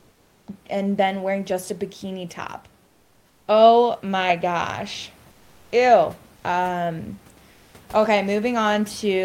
and then wearing just a bikini top. Oh my gosh. Ew. Um okay, moving on to